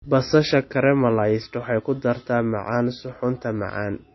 Basasha caramelized waxay ku dartaa macaan suxuunta macaan.